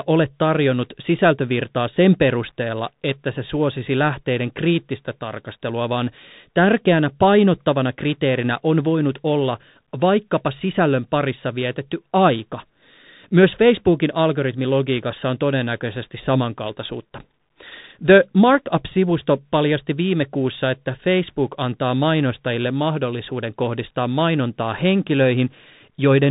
ole tarjonnut sisältövirtaa sen perusteella, että se suosisi lähteiden kriittistä tarkastelua, vaan tärkeänä painottavana kriteerinä on voinut olla vaikkapa sisällön parissa vietetty aika. Myös Facebookin algoritmilogiikassa on todennäköisesti samankaltaisuutta. The Markup-sivusto paljasti viime kuussa, että Facebook antaa mainostajille mahdollisuuden kohdistaa mainontaa henkilöihin, joiden